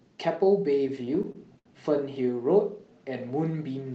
Keppel Bay View Fernhill Road and Moonbeam